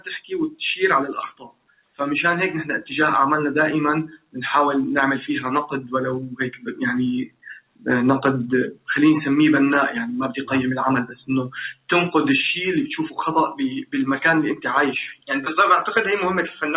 تحكي وتشير على الاخطاء فمشان هيك نحن اتجاه اعمالنا دائما بنحاول نعمل فيها نقد ولو هيك يعني آه، نقد خليني نسميه بناء يعني ما بدي قيم العمل بس انه تنقد الشيء اللي بتشوفه خطا بالمكان اللي انت عايش فيه يعني بعتقد هي مهمه الفنان